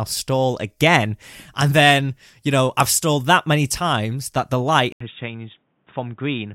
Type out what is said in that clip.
I'll stall again. And then, you know, I've stalled that many times that the light has changed from green